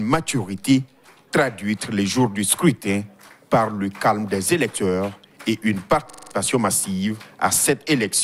maturité traduite les jours du scrutin par le calme des électeurs et une participation massive à cette élection.